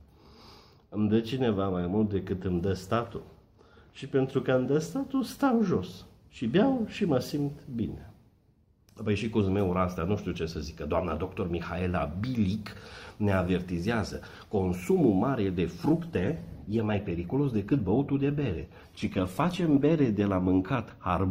îmi dă cineva mai mult decât îmi dă statul. Și pentru că îmi dă statul, stau jos și beau și mă simt bine. Păi și cu zmeura asta, nu știu ce să zică, doamna doctor Mihaela Bilic ne avertizează, consumul mare de fructe e mai periculos decât băutul de bere, ci că facem bere de la mâncat